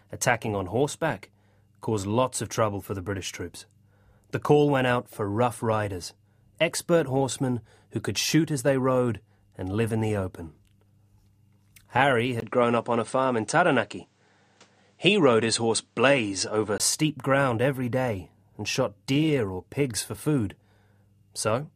attacking on horseback, caused lots of trouble for the British troops. The call went out for rough riders, expert horsemen who could shoot as they rode and live in the open. Harry had grown up on a farm in Taranaki. He rode his horse Blaze over steep ground every day and shot deer or pigs for food. So,